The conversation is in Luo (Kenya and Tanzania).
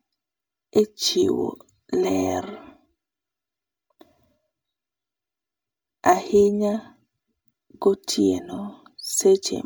e chiwo ler ahinya gotieno seche